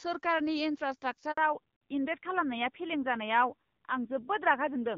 सोरखारनि इनफ्रास्ट्राकसारआव इनभेस्ट खालामनाया फेलें जानायाव, आं जोबोद रागा जोंदों!